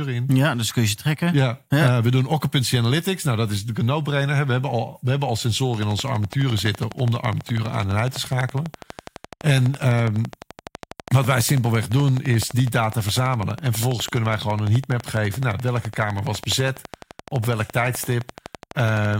in. Ja, dus kun je ze trekken. Ja, ja. Eh, we doen occupancy analytics. Nou, dat is natuurlijk een no-brainer. We, hebben al, we hebben al sensoren in onze armaturen zitten om de armaturen aan en uit te schakelen. En ehm, wat wij simpelweg doen is die data verzamelen. En vervolgens kunnen wij gewoon een heatmap geven. Nou, welke kamer was bezet? Op welk tijdstip? Ehm,